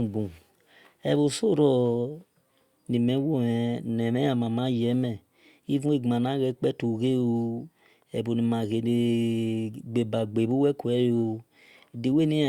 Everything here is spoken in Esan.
bubu ebho so ror ni mel wo len ne-mhelan yeme even egi mu na ghe kpelu ghe-ooo ebho ni mha ghe ne ghe ba ghe bhu wee oo di wel ni